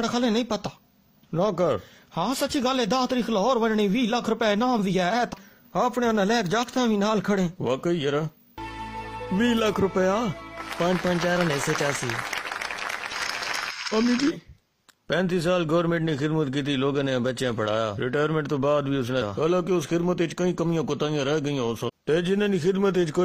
ہاں نہیں پتا نوکر ہاں سچی گل ہے دا تاریخ لاہور ورنی 20 لاکھ روپے ہے اپنے نال جاکتا کھڑے واقعی 20 لاکھ پانچ پانچ چار نے امی جی پینتی سال گورنمنٹ نے خدمت کی تھی لوگوں نے بچیا پڑھایا ریٹائرمنٹ تو بعد بھی اس نے پیا حالانکہ اس خدمت کئی کمیاں رہ گئی ہو سن تے خدمت کوئی کوئی کوئی